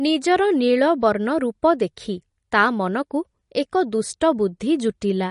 ନିଜର ନୀଳବର୍ଣ୍ଣ ରୂପ ଦେଖି, ତା’ ମନକୁ ଏକ ଦୁଷ୍ଟ ବୁଦ୍ଧି ଜୁଟିଲା ।